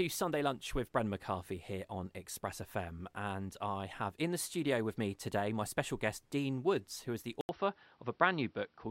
Sunday Lunch with Bren McCarthy here on Express FM, and I have in the studio with me today my special guest Dene Woods, who is the author of a brand new book called